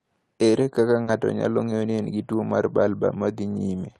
Ere kaka ng’ato nyalo ng’eyo ni en gi tuwo mar bulbar ma dhi nyime?